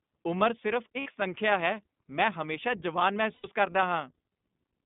ਉਮਰ ਸਿਰਫ਼ ਇੱਕ ਸੰਖਿਆ ਹੈ। ਮੈਂ ਹਮੇਸ਼ਾ ਜਵਾਨ ਮਹਿਸੂਸ ਕਰਦਾ ਹਾਂ।